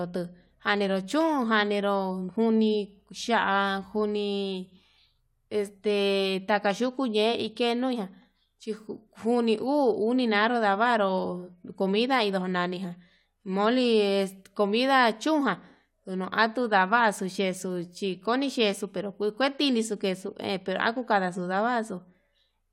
tuu janiro chun njaniró, juni xha'a njuni este taka yuku ñe'e ike jenuya chi njuni uu unidaru ndavaru, komida indo nani moli comida chún ján ndono atuu ndavaxu yexuu chí koni yexuu pero ku kuetini xuu queso he pero ha kukadaxu ndavaxu